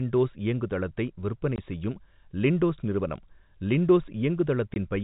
Lindows இயங்குதளத்தை விற்பனை செய்யும் லிண்டோஸ் நிறுவனம் லிண்டோஸ் இயங்குதளத்தின்